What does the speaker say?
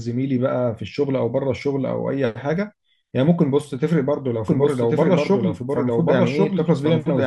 زميلي بقى في الشغل او بره الشغل او اي حاجه يعني ممكن بص تفرق برضه لو في بره لو بره الشغل فالمفروض يعني ايه تخلص بيني انا